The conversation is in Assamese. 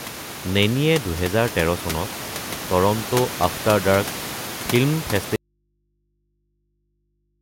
নেনীয়ে ২০১৩ চনত টৰন্টো আফ্টাৰ ডাৰ্ক ফিল্ম